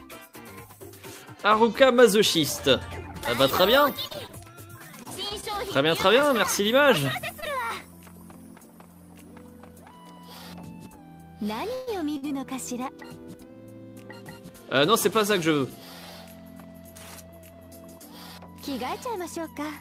Haruka masochiste. Ah bah très bien. Très bien, très bien, merci l'image. Euh, non, c'est pas ça que je veux.